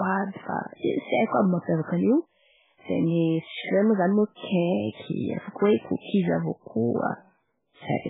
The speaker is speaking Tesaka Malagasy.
aby, fa i sy aiko aby sy aiko aby mampiavaka an'io, da e sy misy crème e cake, afaky hoe cookies avao koa, da izay